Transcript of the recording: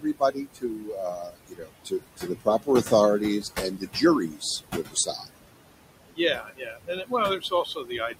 everybody to, uh, you know, to to the proper authorities, and the juries will decide. Yeah, yeah, and well, there's also the idea